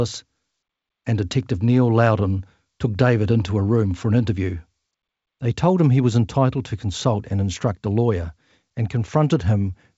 and Detective Neil Loudon took David into a room for an interview. They told him he was entitled to consult and instruct a lawyer and confronted him